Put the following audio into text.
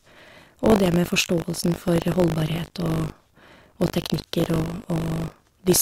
Og det med forståelsen for holdbarhet og og teknikker og og